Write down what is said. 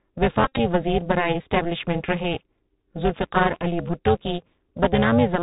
وفاقی وزیر برائے اسٹیبلشمنٹ رہے ذوالفقار علی بھٹو کی بدنام